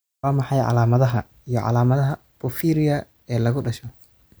Waa maxay calaamadaha iyo calaamadaha porphyria ee lagu dhasho?